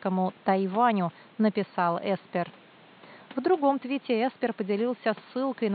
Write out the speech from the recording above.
Тайваню, написал Эспер. В другом твите Эспер поделился ссылкой на